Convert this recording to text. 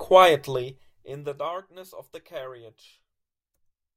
quietly in the darkness of the carriage.